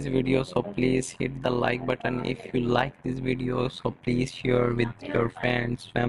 video so please hit the like button. If you like this video so please share with your friends, family,